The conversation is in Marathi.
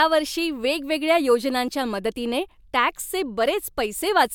वर्षी वेगवेगळ्या योजनांच्या मदतीने टॅक्सचे बरेच पैसे वाचवले